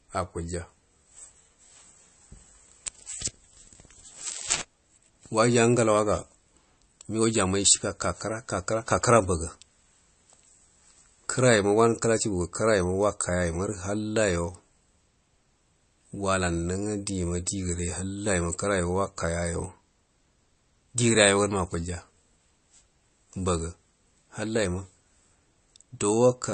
Akulya waji angalawaga migau jammai ishika ka kira ka kəra mbaga kəra yugo wan kala chubuga kəra yago wakaya imarə hallayo walannu nga di ima digəre halla ima kərəre wakayo digəre ayauganma akulya mbaga halla ima do waka